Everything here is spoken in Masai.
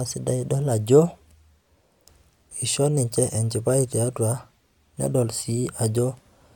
sidai, idol ajo, eisho ninche enchipai tiatua ninche nedol ajo